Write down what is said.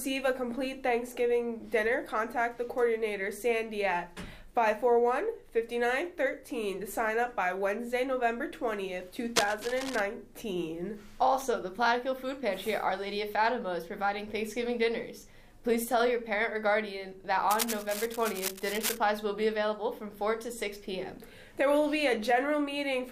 receive a complete Thanksgiving dinner, contact the coordinator, Sandy, at 541-5913 to sign up by Wednesday, November 20th, 2019. Also, the Plattekill Food Pantry at Our Lady of Fatima is providing Thanksgiving dinners. Please tell your parent or guardian that on November 20th, dinner supplies will be available from 4 to 6 p.m. There will be a general meeting